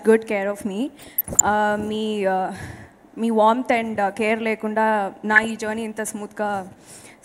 good care of me. Uh, me, uh, మీ warmth and care లేకుండా నా ఈ జర్నీ ఇంత స్మూత్గా